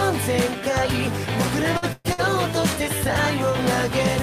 何千回僕らは今日としてさを投げる